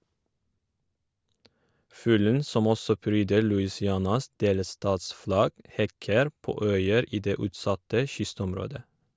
Fuglen, som også pryder Louisianas delstatsflagg, hekker på øyer i det utsatte kystområdet.